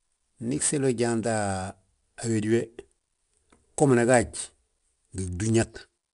Ndi gseli bége yaanta a wédi we, gumuli gaaj ngi gdúnnñet.